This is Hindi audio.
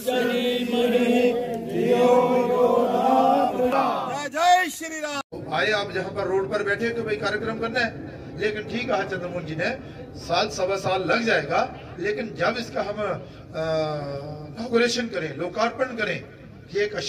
नहीं रहा भाई आप जहाँ पर रोड पर बैठे तो भाई कार्यक्रम करना है लेकिन ठीक है चंद्रमोहन जी ने साल सवा साल लग जाएगा लेकिन जब इसका हम इनोग्रेशन करें लोकार्पण करें ये एक